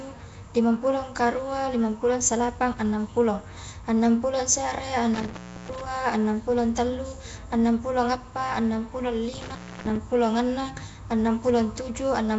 limampulong karua, limampulong salapang, annangpulo, annang pulong sere, annang rua, annang pulong tallu, annang pulong appa, annang pulong lima, annang pulong annang, annang pulong tuju, annang,